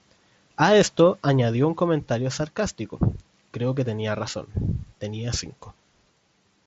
A esto, añadió un comentario sarcástico: "creo que tenían razón..., tenía "cinco"".